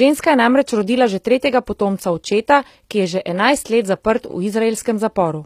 Ženska je namreč rodila že tretjega potomca očeta, ki je že enajst let zaprt v izraelskem zaporu.